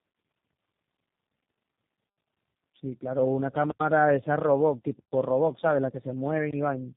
Sí, claro, una cámara de esas robot, tipo robot, ¿sabes? Las que se mueven y van